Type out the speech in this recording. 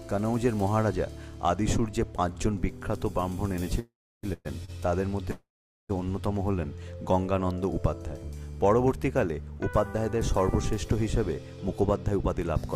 কানৌজের মহারাজা আদিসুর যে পাঁচজন বিখ্যাত ব্রাহ্মণ এনেছিলেন তাদের মধ্যে অন্যতম হলেন গঙ্গানন্দ উপাধ্যায় পরবর্তীকালে উপাধ্যায়দের সর্বশ্রেষ্ঠ হিসেবে মুখোপাধ্যায় উপাধি লাভ